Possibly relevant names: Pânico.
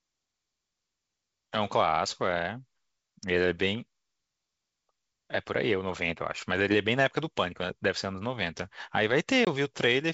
É um clássico, é. Ele é bem. É por aí, é o 90 eu acho. Mas ele é bem na época do Pânico, né? Deve ser anos noventa Aí vai ter, eu vi o trailer e